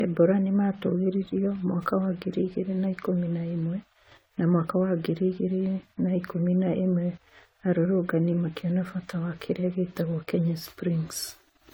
Ebora" nĩ matũgĩririo mwaka wa ngiri igĩrĩ na ikũmi na imwe na mwaka wa ngiri igĩrĩ na ikũmi na ĩmwe arũrũngani makĩona bata wa kĩrĩa gĩtagwo kenya springs